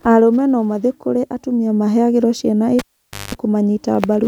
Arũme no mathiĩ kũrĩ atumia maheagĩrwo ciana kũmanyita mbaru